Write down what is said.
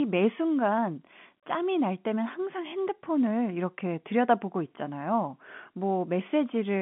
매 순간 짬이 날 때면 항상 핸드폰을 이렇게 들여다보고 있잖아요. 뭐 메시지를